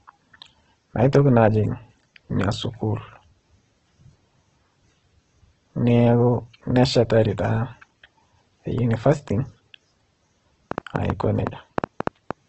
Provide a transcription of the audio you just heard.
naitoki naa ajing ina sukuul neeku neshetarii taa te unifasiti aiko nejia